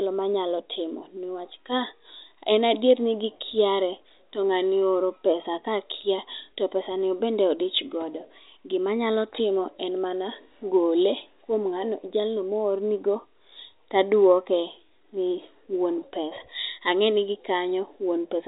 manyalo timo newach ka en aier ni gikiare to ng'ani ooro pesa ka kia to pesa ni obende odich godo gimanyalo timo en mana gole kuom jalno moorne go taduoke ne wuon pesa. Ang'e ni gikanyo wuon pesa